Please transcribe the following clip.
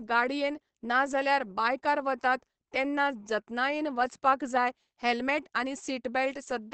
गाडयेन नाजल्यार बायकार वतात तेन्ना जतनायेन वचपाक जाय हेल्मेट आनी सीटबेल्ट सद्दां